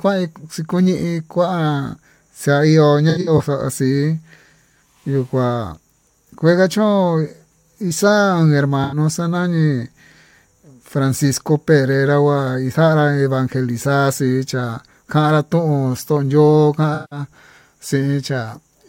kuan kuñi kuan xaño'o nayo xoxii yo kuan kedachoin, ixa'a inka hermano xanani francisco perez ixanguai evangelixaxi xa'a kanrax to'ón to ñoo kanrax xicha